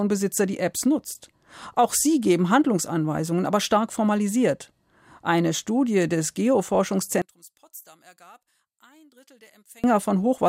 die Apps nutzt. Auch sie geben Handlungsanweisungen, aber stark formalisiert. Eine Studie des Geoforschungszentrums Potsdam ergab, ein Drittel der Empfänger von